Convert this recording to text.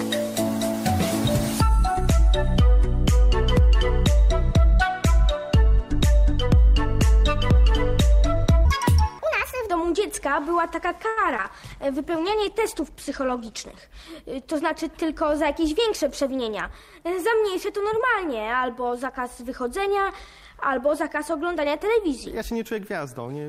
dziecka była taka kara, e, wypełnianie testów psychologicznych. E, to znaczy tylko za jakieś większe przewinienia. E, za mniejsze to normalnie, albo zakaz wychodzenia, albo zakaz oglądania telewizji. Ja się nie czuję gwiazdą. Nie,